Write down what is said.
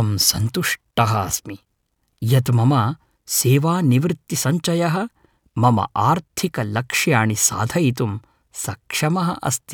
अहं सन्तुष्टः अस्मि यत् मम सेवानिवृत्तिसञ्चयः मम आर्थिकलक्ष्याणि साधयितुं सक्षमः अस्ति